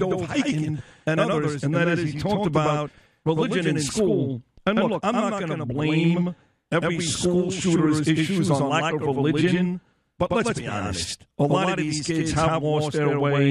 Dov Hikind and others, and that is you talked about religion in school. And look, I'm not going to blame every school shooter's issues on lack of religion, but let's be honest. A lot of these kids have lost their way,